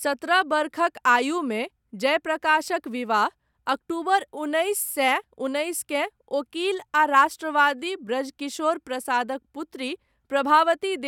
सतरह वर्षक आयुमे, जयप्रकाशक विवाह, अक्टूबर उन्नैस सए उन्नैसकेँ, ओकील आ राष्ट्रवादी ब्रजकिशोर प्रसादक पुत्री, प्रभावती